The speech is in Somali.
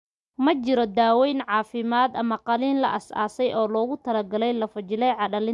Ma jiro daawayn caafimaad ama qaliin la aasaasay oo loogu talagalay lafo-jileeca dhallinta.